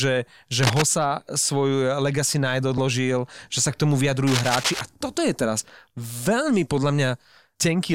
že, že Hosa svoju Legacy Night odložil, že sa k tomu vyjadrujú hráči a toto je teraz veľmi podľa mňa tenký